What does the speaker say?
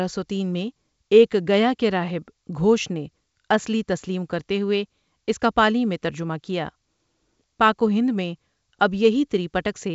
سو تین ؁میں ایک گیا کے راہب گھوش نے اصلی تسلیم کرتے ہوئے اس کا پالی میں ترجمہ کیا پاک وہند میں اب یہی تری پٹک سے